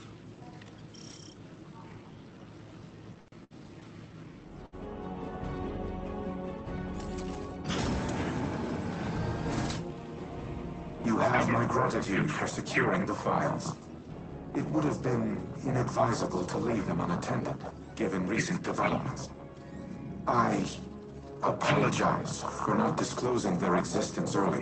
You have my gratitude for securing the files. It would have been inadvisable to leave them unattended, given recent developments. I apologize for not disclosing their existence earlier.